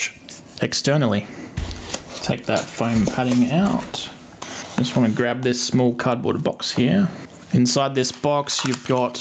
externally. Take that foam padding out. Just want to grab this small cardboard box here. Inside this box, you've got